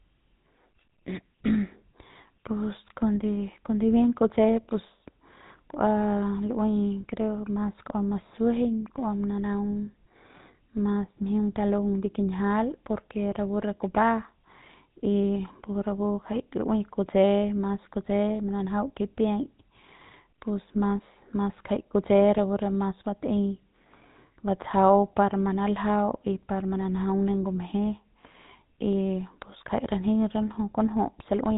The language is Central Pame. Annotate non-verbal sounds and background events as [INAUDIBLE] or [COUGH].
[NOISE] pus kuande kuande bien kutse pus kus lu'ui creo mas ua masuejeiñ kua mananaung mas mjiungn talung de kinjial por ke rapu re kupa y por rapu jai lu'ui kutse mas kutse mananajung kipiai y pos mas mas kje kutse rapu re mas batei batsjau par manaljaung y par mananjaung ne ngumje y pus jai ranji ranju kunju se lu'ui